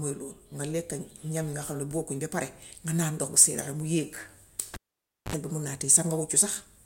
loolu. Nga lekk ñam yoo xam ne bokkuñ ba pare nga naan ndox bu sedda mu yéeg. xel bi mun naa teey, sa ngoroocu sax.